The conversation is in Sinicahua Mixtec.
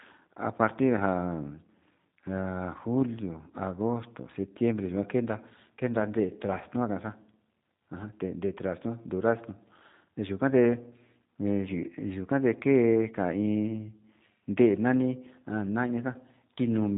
apartir nja nja julio, agosto, septiembre dakenda kenda de trasto dakaxa'a njan de transton durazno ndeyukande he yukande ke'e dekain nde nani njan nanina tinumi